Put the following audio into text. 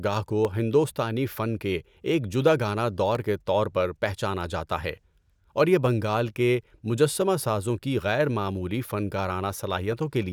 کو ہندوستانی فن کے ایک جداگانہ دور کے طور پر پہچانا جاتا ہے اور یہ بنگال کے مجسمہ سازوں کی غیر معمولی فنکارانہ صلاحیتوں کے